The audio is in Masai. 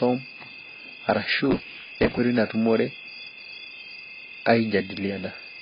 orashu enkoitoi natumore aijadiliana